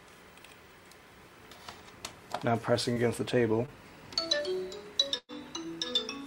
now pressing against the table.